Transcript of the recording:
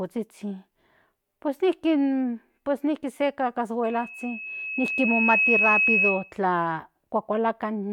chukozhizhin pues niki se cacashuelazhin nijki momati rápido kuakalakatl